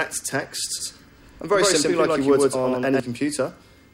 select text, and very simply, like you would on any computer,